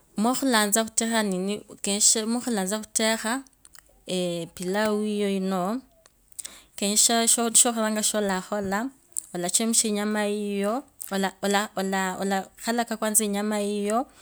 Mwokhulatsa khutekha nini, kenyekha mwakhulasa khutheka, pilau yiyo inu, kenyekha, shukhuranga sholakhola, olachemusha inyima yoyo ino. Ola- olakhalaka yiyo,